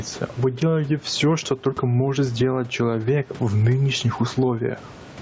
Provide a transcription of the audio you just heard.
вы делаете все, что только может сделать человек в нынешних условиях.